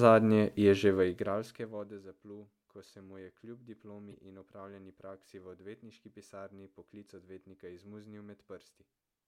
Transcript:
nazadnje je že v igralske vode zaplul, ko se mu je kljub diplomi in opravljeni praksi v odvetniški pisarni poklic odvetnika izmuznil med prsti.